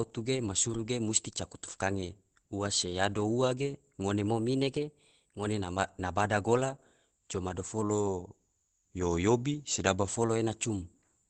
otu ge masuru musti cako tufkange, ua se yado ua ge ngone mom ine ge ngone na bada gola coma dofolo yo yobi sedaba folo ena cum.